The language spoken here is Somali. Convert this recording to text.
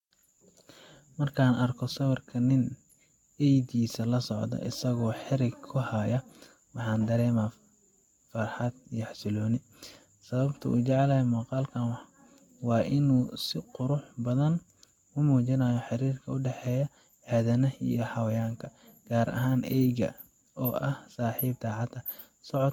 Markaan arko sawirka nin eeydiisa la socda isagoo xarig ku haya, waxaan dareemaa farxad iyo xasillooni. Sababta aan u jeclahay muuqaalkan waa in uu si qurux badan u muujinayo xiriirka u dhexeeya aadanaha iyo xayawaanka, gaar ahaan eeyga oo ah saaxiib daacad ah. Socodka